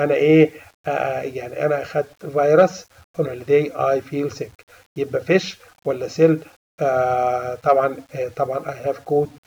انا ايه uh, يعني انا اخدت فيروس اون the اي فيل سيك يبقى فيش ولا سيل uh, طبعا uh, طبعا اي هاف كوت